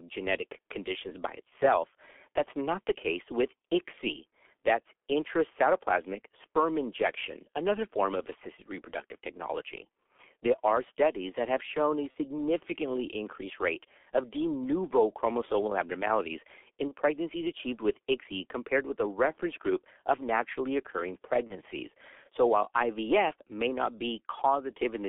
genetic conditions by itself, that's not the case with ICSI. That's intracytoplasmic sperm injection, another form of assisted reproductive technology. There are studies that have shown a significantly increased rate of de novo chromosomal abnormalities in pregnancies achieved with ICSI compared with the reference group of naturally occurring pregnancies. So while IVF may not be causative in the